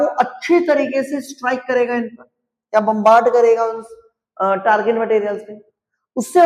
वो अच्छी तरीके से स्ट्राइक करेगा इन पर क्या बम्बार्ड करेगा उन टारगेट मटेरियल्स पे उससे